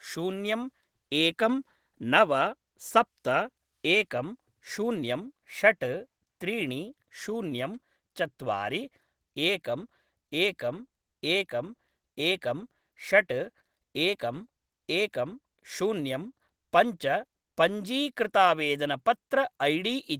शून्यं एकं नव सप्त एकं शून्यं षट् त्रीणि शून्यं चत्वारि एकम् एकम् एकम् एकं षट् एकम् एकं शून्यं पञ्च पञ्जीकृतावेदनपत्र ऐडी